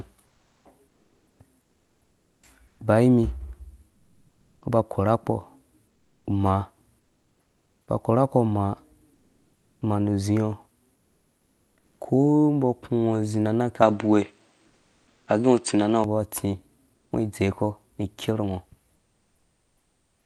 a maa ba korha kpɔ maa manuzĩ ngɔ ko mzɔ ku ngɔ zi na nang ka bewe agɛ ngɔ tsi na nangha ba tsi ngɔ dekɔ ni kerngɔ.